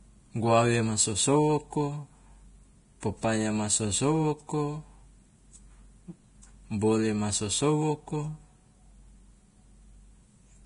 guawe ma sosowoko, popaya ma sosowoko, bole ma sosowoko,